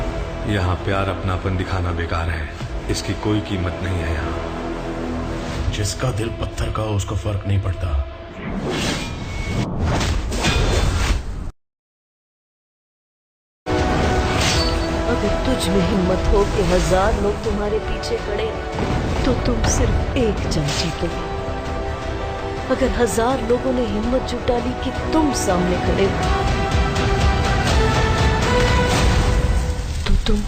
यहाँ प्यार अपनापन दिखाना बेकार है इसकी कोई कीमत नहीं है यहाँ जिसका दिल पत्थर का उसको फर्क नहीं पड़ता अगर तुझ में हिम्मत हो कि हजार लोग तुम्हारे पीछे खड़े तो तुम सिर्फ एक जन जीते अगर हजार लोगों ने हिम्मत जुटा ली कि तुम सामने खड़े हो तो तुम